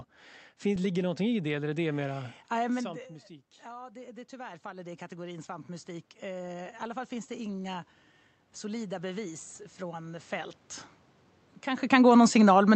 Finns, ligger någonting i det eller är det mera Nej, svampmystik? Det, ja, det, det, tyvärr faller det i kategorin svampmystik. Eh, I alla fall finns det inga solida bevis från fält. Kanske kan gå någon signal, men